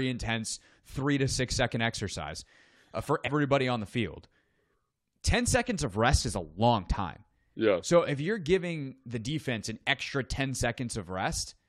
intense three to six second exercise uh, for everybody on the field. 10 seconds of rest is a long time. Yeah. So if you're giving the defense an extra 10 seconds of rest,